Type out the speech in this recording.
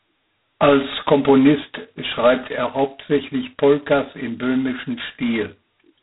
Als Komponist schreibt er hauptsächlich Polkas im böhmischen Stil.